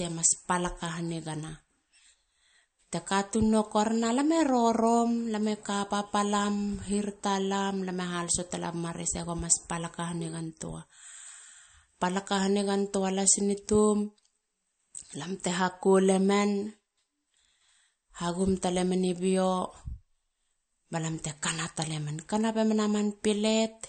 mas palaka hanigana. te katun no korana lam e rorom. lam e ka papalam. hirata lam. lam e haloso talabema rese go mas palaka hanigantua. Palaka hanigantua lasini toum lam te hakol e men. hagum talemeni bio. ba te kana talemen. kana bemen a man palet.